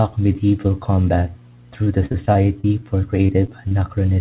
mock medieval combat through the Society for Creative Anachronism.